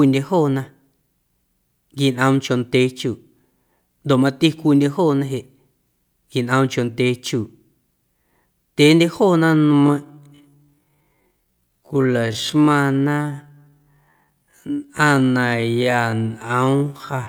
cwiindye joona nquinꞌoomncho ndyee chuuꞌ ndoꞌ mati cwiindye joona jeꞌ nquinꞌoomnchondyee chuuꞌ ndyeendye joona nmeiⁿꞌ cwilaxmaⁿna nnꞌaⁿ na ya ñꞌoom jaa